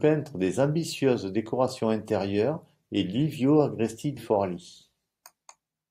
peintre des ambitieuses décorations intérieures est Livio Agresti de Forlì.